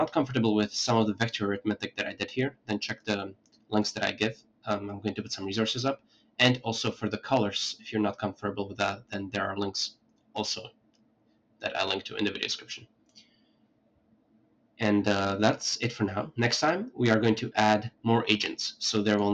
not comfortable with some of the vector arithmetic that I did here, then check the links that I give. Um, I'm going to put some resources up. And also for the colors, if you're not comfortable with that, then there are links also that I link to in the video description. And uh, that's it for now. Next time, we are going to add more agents. So there will